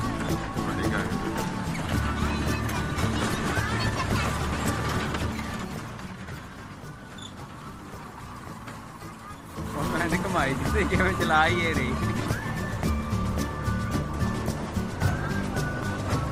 ਕਮਾਈ ਦਿੱਤੀ ਕਿਵੇਂ ਚਲਾਈ ਇਹ ਰਹੀ